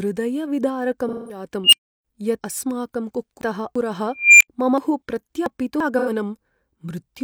हृदयविदारकं जातम्, यतः अस्माकं कुक्कुरः मम पितुः प्रत्यागमनं, मृत्योः